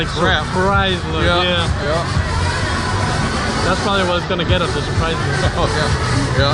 crap. surprise look. Yeah. yeah. yeah. That's probably what's gonna get us, the surprise look. Oh yeah.